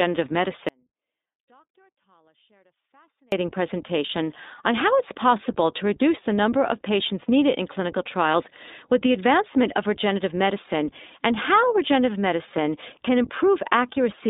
Regenerative Medicine. presentation on how it's possible to reduce the number of patients needed in clinical trials with the advancement of regenerative medicine and how regenerative medicine can improve accuracy